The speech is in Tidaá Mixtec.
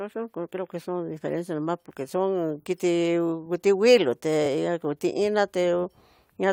Eso yo creo que son diferenciá no más por que son, kiti kiti nguilo té iná kuti iin nateó, na